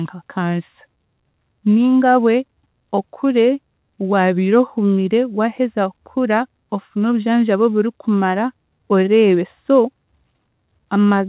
nka kansa ninga bwe okure waabiire ohumire waaheza kukura ofune obujanjabi oburikumara oreebe so